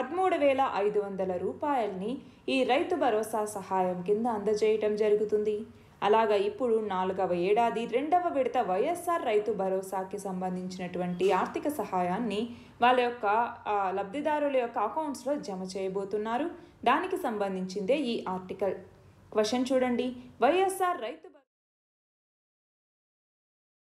పదమూడు వేల ఐదు వందల రూపాయల్ని ఈ రైతు భరోసా సహాయం కింద అందజేయటం జరుగుతుంది అలాగా ఇప్పుడు నాలుగవ ఏడాది రెండవ విడత వైఎస్ఆర్ రైతు భరోసాకి సంబంధించినటువంటి ఆర్థిక సహాయాన్ని వాళ్ళ యొక్క లబ్ధిదారుల యొక్క అకౌంట్స్లో జమ చేయబోతున్నారు దానికి సంబంధించిందే ఈ ఆర్టికల్ క్వశ్చన్ చూడండి వైఎస్ఆర్ రైతు భరోసా పథకం గురించి తెలపండి ఈ